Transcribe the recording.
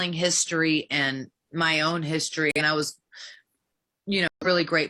history and my own history. And I was, you know, really grateful